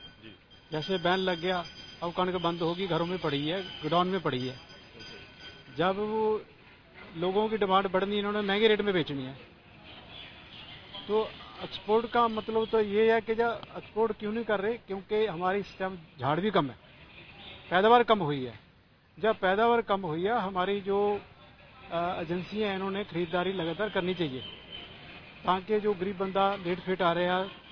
जैसे बैन लग गया अब कणक बंद होगी घरों में पड़ी है गोडाउन में पड़ी है जब वो लोगों की डिमांड बढ़नी इन्होंने महंगे रेट में बेचनी है तो एक्सपोर्ट का मतलब तो ये है कि जब एक्सपोर्ट क्यों नहीं कर रहे क्योंकि हमारी टाइम झाड़ भी कम है पैदावार कम हुई है जब पैदावार कम हुई है हमारी जो एजेंसियां हैं इन्होंने खरीदारी लगातार करनी चाहिए ताकि जो गरीब बंदा लेट फिट आ रहा है